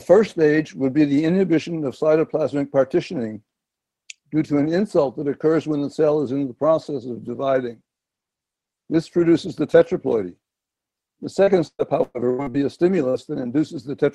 first stage would be the inhibition of cytoplasmic partitioning due to an insult that occurs when the cell is in the process of dividing. This produces the tetraploidy. The second step, however, would be a stimulus that induces the